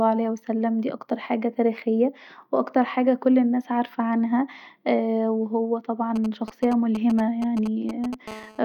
عليه وسلم دي اكتر حاجه تاريخيه واكتر حاجه كل الناس عارفه عنها اااا وهو طبعا شخصيه ملهمه يعني